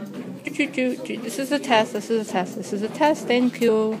This is a test, this is a test, this is a test, thank you.